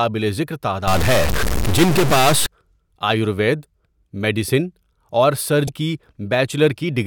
قابل ذکر تعداد ہے جن کے پاس آیوروید، میڈیسن اور سرجری کی بیچلر کی